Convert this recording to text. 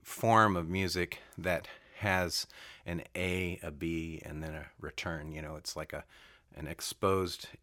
form of music that has an A, a B, and then a return. You know, it's like a an exposed